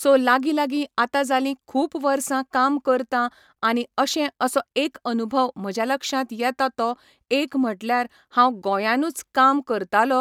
so लागींलागीं आतां जालीं खूब वर्सां काम करतां आनी अशे असो एक अनूभव म्हज्या लक्षांत येता तो एक म्हटल्यार हांव गोंयानूच काम करतालो